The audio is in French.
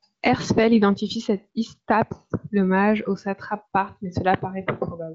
Herzfeld identifie cet Hystaspe le Mage au satrape parthe, mais cela paraît peu probable.